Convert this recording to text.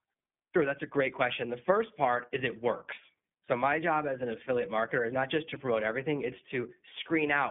Sure, that's a great question. The first part is it works. So my job as an affiliate marketer is not just to promote everything, it's to screen out